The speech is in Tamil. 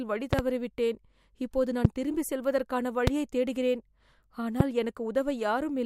வழி தவறிவிட்டேன் இப்போது நான் திரும்பிச் செல்வதற்கான வழியைத் தேடுகிறேன் ஆனால் எனக்கு உதவ யாரும்